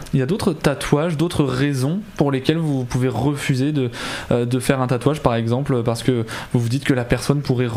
Il y a d'autres tatouages, d'autres raisons pour lesquelles vous pouvez refuser de, euh, de faire un tatouage, par exemple, parce que vous vous dites que la personne pourrait